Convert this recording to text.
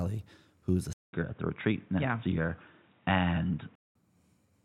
who's a speaker at the retreat next yeah. year. And